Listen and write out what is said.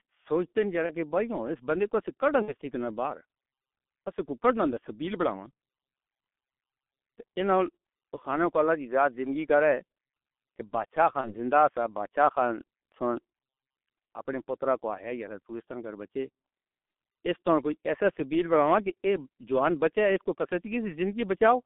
سوچتے نہیں کہ بھائی کو ايسے کرن کسی کے ساتھ بار۔ ايسے کوئی کرنے سے بلبراہمن۔ اے ناو کھانے کو۔ اللا جی جا زندگی کر رہا ہے کہ بادشاہ زندہ صاحب بادشاہ ہوں۔ اپنے پُتر کو ہے۔ یار تو اِس طرح کا بچّہ اِس طور پر ايسا بل بنائے کہ اک جوان بچہ ہے۔ اِسکو کسے کی زندگی بچاؤ،